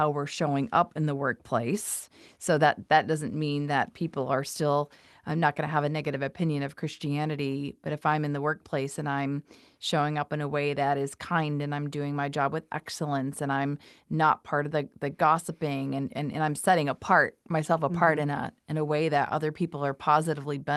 we're showing up in the workplace. So that that doesn't mean that people are still I'm not going to have a negative opinion of Christianity, but if I'm in the workplace and I'm showing up in a way that is kind and I'm doing my job with excellence and I'm not part of the, the gossiping and, and, and I'm setting apart myself apart mm-hmm. in a in a way that other people are positively